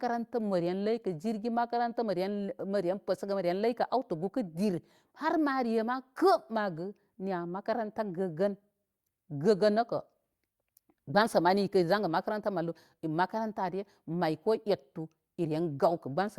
makaranta məren ləykə jirgi makaranta məre, həsəgə məre makaranta məre, ləykə mare awtə gukə di aw harmare ma kə ma gə niya makaranta gəgən gəgən nəka gbənsə mani ikən zangə makaranta malu in makarantare may ko ettu iren gawkə gbənsə